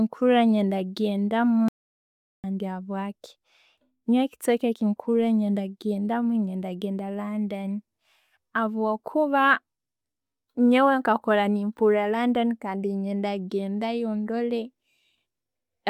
kyenkuhura nenyenda kugenda munsi kandi habwaki. Nyoowe ekicweka kyenkuhura nenyenda kugendamu nenyenda genda london habwokuba nyowe nkakura nempura London kandi nenyenda gendayo ndole